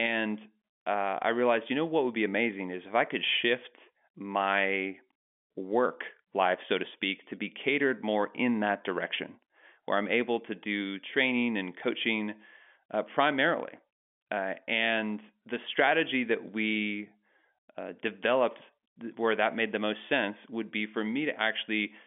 And uh, I realized, you know, what would be amazing is if I could shift my work life, so to speak, to be catered more in that direction, where I'm able to do training and coaching uh, primarily. Uh, and the strategy that we uh, developed where that made the most sense would be for me to actually